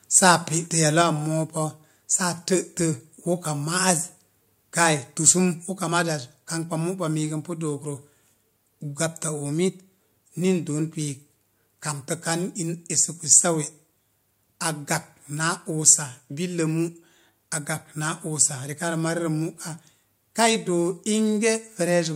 saa pe tə yaluwa moou pa, saa tə'tə woka ma'az, kai tusum woka ma'za az kamkpa mú pa miigə n pu dook rə. Gapta oomit ni n doon piik kamtəkan in esək wessa we'. A gakp naa oosa billə mu', a gakp na oosa rekarə marirə mu'ka. Kai doo inge vereezo